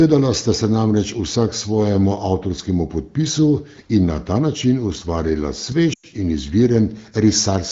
sta se namreč vsak svojemu avtorskemu podpisu in na ta način ustvarila svež in izviren risarski